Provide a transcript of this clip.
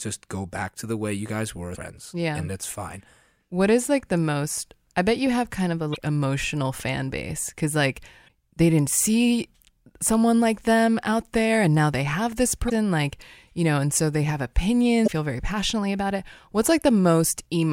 just go back to the way you guys were friends. Yeah, and that's fine. What is like the most? I bet you have kind of a low emotional fan base because like they didn't see someone like them out there, and now they have this person like you know, and so they have opinions feel very passionately about it. What's like the most emo